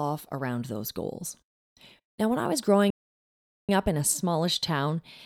off around those goals. Now, when I was growing up in a smallish town,